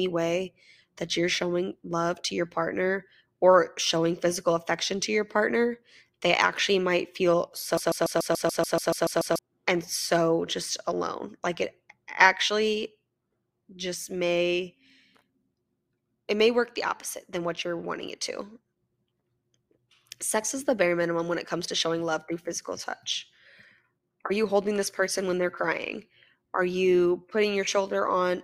way that you're showing love to your partner or showing physical affection to your partner, they actually might feel so and so just alone. Like it actually just may it may work the opposite than what you're wanting it to. Sex is the bare minimum when it comes to showing love through physical touch. Are you holding this person when they're crying? Are you putting your shoulder on